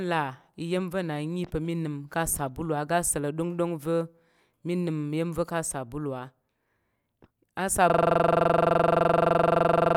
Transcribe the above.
nlà iya̱m ve na nyi za mi nəm ka sabulu a aga sa̱l pa ɗongɗong va̱ mi nəm mi m va̱ ka sabulu a asabulu